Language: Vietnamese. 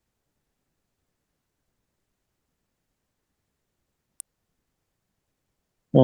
ừ